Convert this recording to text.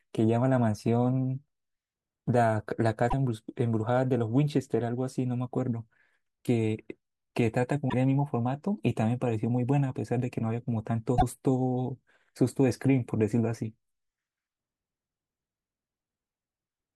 que llama La Mansión, la, la Casa Embrus- Embrujada de los Winchester, algo así, no me acuerdo, que, que trata como el mismo formato y también pareció muy buena, a pesar de que no había como tanto susto, susto de screen, por decirlo así.